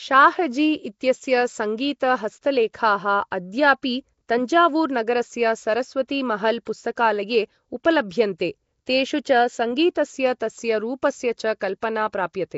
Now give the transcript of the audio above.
शाहजी इत्यस्य सङ्गीत हस्तलेखाः अद्यापि तञ्जावूर् नगरस्य सरस्वतीमहल् पुस्तकालये उपलभ्यन्ते, तेषु च सङ्गीतस्य तस्य रूपस्य च कल्पना प्राप्यते।